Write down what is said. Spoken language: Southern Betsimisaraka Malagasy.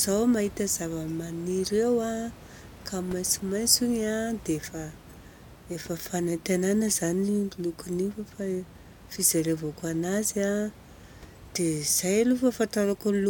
izao mahita zava-maniry eo a, ka maintsomaintso igny a, dia efa, dia efa fanantenana izany i lokon'igny, fa fijerevako anazy a. Dia izay aloha ny fahafantarako